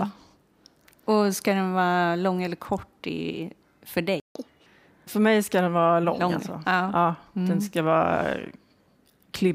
Och ska den vara lång eller kort i, för dig? För mig ska den vara lång. lång. Alltså. Ja. ja mm. Den ska vara